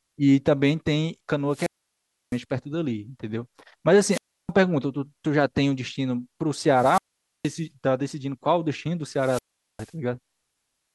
e também tem Canoa perto dali, entendeu? Mas, assim, pergunta. Tu, tu já tem um destino pro Ceará, tá decidindo qual o destino do tá ligado?